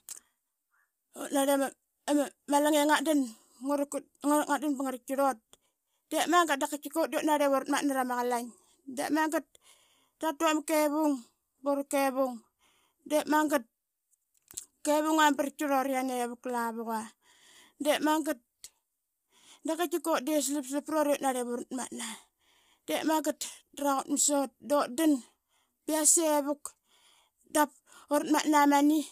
bura kevang de magat dama qaqat tatkiarlut yanivuk. De magat da ra qutmas ut dut man ba i asevuk durat